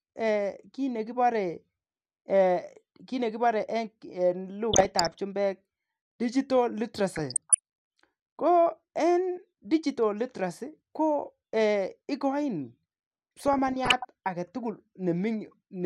kit nekibore kit nekibore eeh eng lukaitab jumbek [digital literacy] ko eng [digital literacy]ko igoin kipsomaniat agetugul